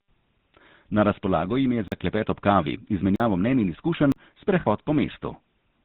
Na razpolago jim je za klepet ob kavi, izmenjavo mnenj in izkušenj, sprehod po mestu.